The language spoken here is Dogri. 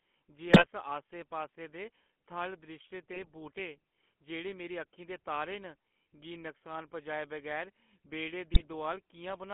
जे अस आस्से-पास्से दे थल द्रिश्श ते बूह्‌टें, जेह्‌ड़े मेरी अक्खीं दे तारे न, गी नुकसान पजाए बगैर बेह्‌ड़े दी दोआल किʼयां